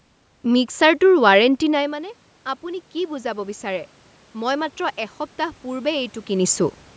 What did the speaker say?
মিক্সাৰটোৰ warranty নাই মানে আপুনি কি বুজাব বিচাৰে? মই মাত্ৰ এসপ্তাহ পূৰ্বে এইটো কিনিছো!